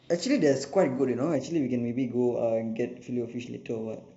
actually there's quite good you know actually we can maybe go uh get filet O fish later or what